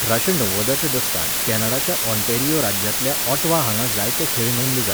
अठराशें णव्वदाच्या दसकांत कॅनडाच्या ऑंटॅरिओ राज्यांतल्या ऑटवा हांगा जायते खेळ नोंद जाले.